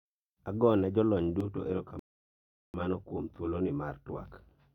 agone jolony duto erokamano kuom thuolo ni mar twak